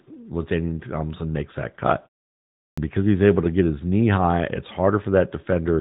LaDainian Thompson makes that cut. And because he's able to get his knee high, it's harder for that defender